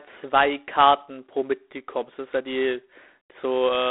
zwei Karten pro Mitglied kommst. Das ist ja die, so, äh,